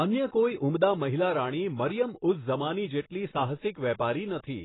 અન્ય કોઈ ઉમદા મહિલા રાણી મરિયમ ઉઝ ઝમાની જેટલી સાહસિક વેપારી નથી.